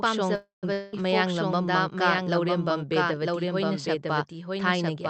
ꯄꯥꯝꯖꯕꯗꯤ ꯐꯣꯛ ꯁꯣꯡꯗ ꯃꯌꯥꯡꯂꯝꯕꯝ ꯃꯪꯀꯥ, ꯂꯧꯔꯦꯝꯕꯝ ꯕꯦꯗꯕꯇꯤ ꯍꯣꯏꯅ ꯁꯛꯄ ꯊꯥꯏꯅꯒꯤ